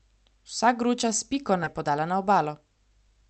Vsa gruča s Piko je podala na obalo.